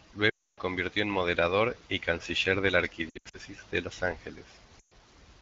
Luego convirtió en moderador y canciller de la Arquidiócesis de Los Ángeles.